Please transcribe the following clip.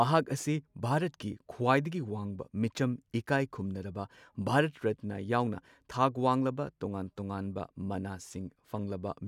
ꯃꯍꯥꯛ ꯑꯁꯤ ꯚꯥꯔꯠꯀꯤ ꯈ꯭ꯋꯥꯏꯗꯒꯤ ꯋꯥꯡꯕ ꯃꯤꯆꯝ ꯏꯀꯥꯈꯨꯝꯅꯔꯕ ꯚꯥꯔꯠ ꯔꯠꯅ ꯌꯥꯎꯅ ꯊꯥꯛ ꯋꯥꯡꯂꯕ ꯇꯣꯉꯥꯟ ꯇꯣꯉꯥꯟꯕ ꯃꯅꯥꯁꯤꯡ ꯐꯪꯂꯕ